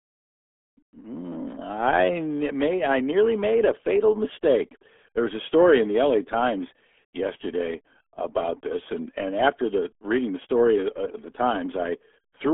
Hmm, I may I nearly made a fatal mistake. There was a story in the L.A. Times yesterday about this, and and after the reading the story at uh, uh, the Times, I threw